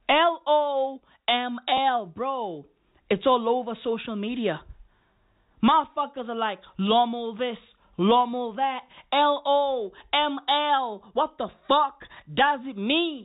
L O M L, bro. It's all over social media. Motherfuckers are like, Lummel this, Lummel that, L O M L. What the fuck does it mean?